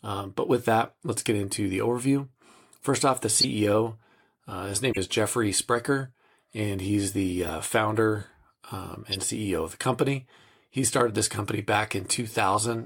Um, but with that, let's get into the overview. First off, the CEO uh, his name is Jeffrey Sprecher, and he's the uh, founder um, and CEO of the company. He started this company back in 2000,